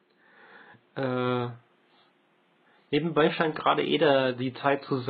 Äh, nebenbei scheint gerade Eder die Zeit zu